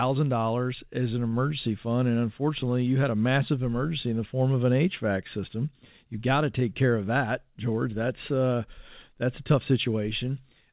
$1,000 is an emergency fund. And unfortunately, you had a massive emergency in the form of an HVAC system. You got to take care of that, George. That's, uh, that's a tough situation.